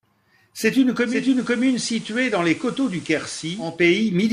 C'est une commune située dans les coteaux du Quercy, en pays